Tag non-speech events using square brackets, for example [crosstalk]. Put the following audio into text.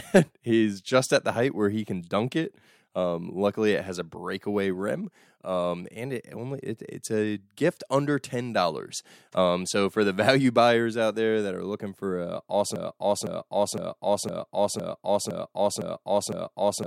[laughs] He's just at the height where he can dunk it. Um, luckily, it has a breakaway rim, um, and it only it, it's a gift under ten dollars. Um, so for the [laughs] value buyers out there that are looking for an awesome